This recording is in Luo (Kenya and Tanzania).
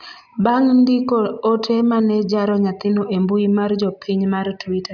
bang' ndiko ote mane jaro nyathino e mbui mar jopiny Mar twitter